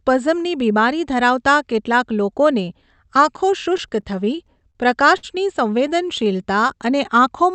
બીમારી ધરાવતા કેટલાક લોકોને આંખો શુષ્ક થવી, પ્રકાશની સંવેદનશીલતા અને આંખોમાં